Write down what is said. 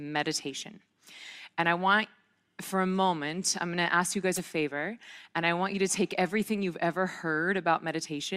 meditation. And I want for a moment, I'm going to ask you guys a favor, and I want you to take everything you've ever heard about meditation